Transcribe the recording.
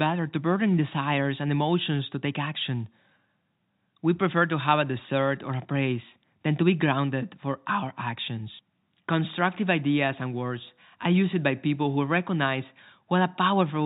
better to burning desires and emotions to take action. We prefer to have a dessert or a praise than to be grounded for our actions. Constructive ideas and words are used by people who recognize what a powerful